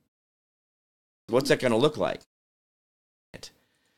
for What's that going to look like? it!